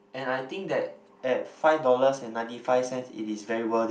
and I think that at five dollars and ninety five cents it is very worth it